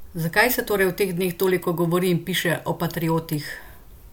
Zakaj se torej v teh dneh toliko govori in piše o patriotih?